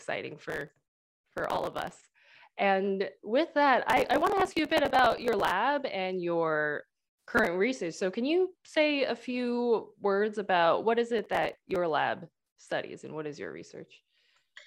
exciting for for all of us and with that i, I want to ask you a bit about your lab and your current research so can you say a few words about what is it that your lab studies and what is your research